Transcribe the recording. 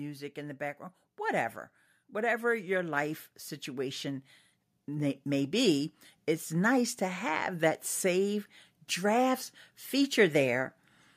music in the background whatever whatever your life situation may, may be it's nice to have that save drafts feature there